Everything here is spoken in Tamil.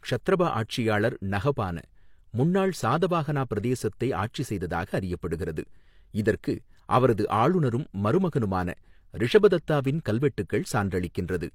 க்ஷத்ரபா ஆட்சியாளர் நஹபான முன்னாள் சாதவாஹனா பிரதேசத்தை ஆட்சி செய்ததாக அறியப்படுகிறது, இதற்கு அவரது ஆளுநரும் மருமகனுமான ரிஷபதத்தாவின் கல்வெட்டுகள் சான்றளிக்கின்றது.